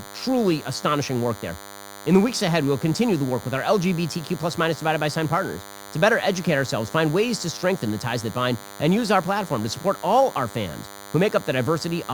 truly astonishing work there. In the weeks ahead, we'll continue the work with our LGBTQ plus minus divided by sign partners to better educate ourselves, find ways to strengthen the ties that bind, and use our platform to support all our fans who make up the diversity